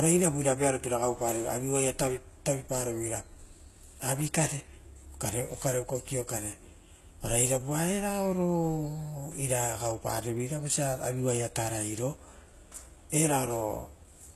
ora iruava vearoto era aviuaua tavi paroveira avikare vokare kokiokare ora iravua era avoro ira gaupareveira vosia aviuaia tarairo era ro.